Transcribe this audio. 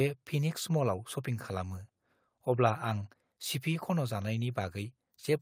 बे फीनिक्स म'लआव शपिं खालामो, अब्ला आं सिफि खन'जानायनि बागै